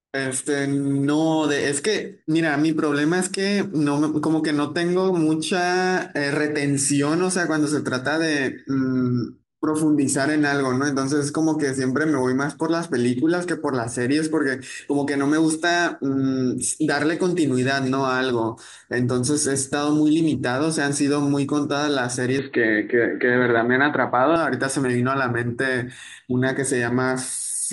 Este, no, de, es que, mira, mi problema es que no, me- como que no tengo mucha eh, retención, o sea, cuando se trata de mm, profundizar en algo, ¿no? Entonces, como que siempre me voy más por las películas que por las series, porque como que no me gusta mm, darle continuidad, ¿no? A algo. Entonces, he estado muy limitado, o sea, han sido muy contadas las series que, que, que de verdad me han atrapado. Ahorita se me vino a la mente una que se llama Fear